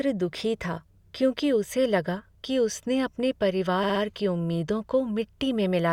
दुखी था क्योंकि उसे लगा कि उसने अपने परिवार की उम्मीदों को मिट्टी में मिला